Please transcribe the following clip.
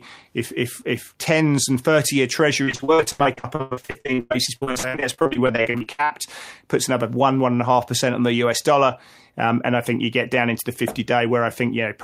if if if tens and thirty year treasuries were to make up another fifteen basis points, I think that's probably where they're going to be capped. Puts another one one and a half percent on the US dollar. Um, and I think you get down into the 50 day where I think you know